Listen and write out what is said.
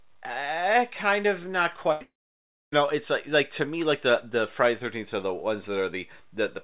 eh, kind of not quite know, it's like like to me like the the Friday Thirteenth are the ones that are the, the the